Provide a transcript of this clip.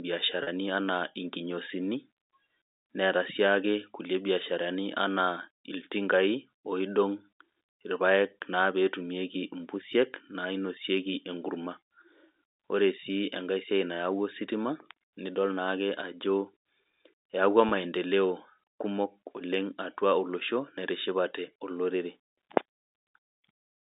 mbiasharani ana kinyosini neeta siake nkulie biasharani ana ltingai oidong irpaak petumieki mpusiek nainosieki enkurma ,ore enkai siai nayau ositima idol ajo eyawua maendelea kumok atua olosho netishipate olorore .